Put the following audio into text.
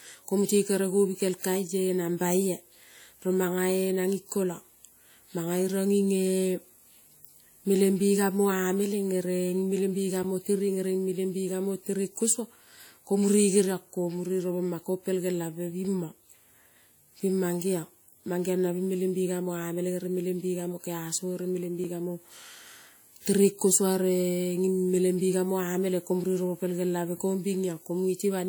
Komute kere gobe kei kai namba mea romana na nin kolon nanine melenbega mo omeien melembe mo teren, ere melengbega mo omeien, melembe mo teren, ere melembega mo omeien, melembe mo teren, ere melembega mo teren kosuo ko mure gerion kon mure ro boma kon pei gelabe binion bin mangeon, melembega mo omeien, ere melembega mo omeilen ko mure robo ko pei gei abe biion ko mune ti